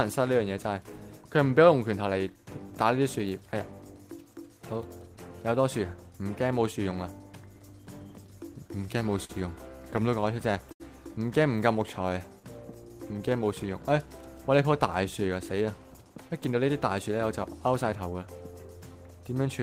文塞呢樣嘢真係，佢唔俾我用拳頭嚟打呢啲樹葉。哎啊，好有多樹，唔驚冇樹用啊，唔驚冇樹用，咁都講出真唔驚唔够木材啊，唔驚冇樹用。哎，我呢棵大樹㗎，死啊！一見到呢啲大樹咧，我就勾晒頭㗎。點樣處